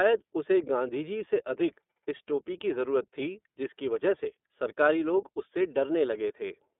शायद उसे, गांधी जी से अधिक, इस टोपी की ज़रूरत थी, जिसकी वजह से, सरकारी लोग, उससे डरने लगे थे